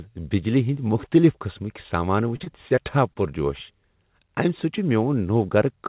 بجلی ہٕندۍ مختلف قٕسمٕکۍ سامانہٕ وچھِتھ سیٹھاہ پرجوش۔ امہ سۭتۍ چھ میون نوو گرٕ